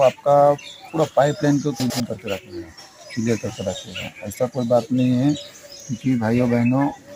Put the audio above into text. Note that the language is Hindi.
आपका पूरा पाइपलाइन को क्लीन करके रखते हैं क्लियर करके रखते हैं ऐसा कोई बात नहीं है क्योंकि भाइयों बहनों